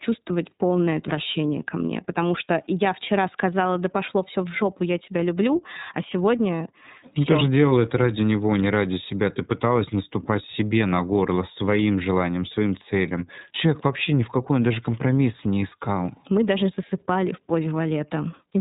чувствовать полное отвращение ко мне, потому что я вчера сказала, да пошло все в жопу, я тебя люблю, а сегодня... Ну, всё. ты же делала это ради него, а не ради себя. Ты пыталась наступать себе на горло своим желанием, своим целям. Человек вообще ни в какой, он даже компромисс не искал. Мы даже засыпали в позе валета, и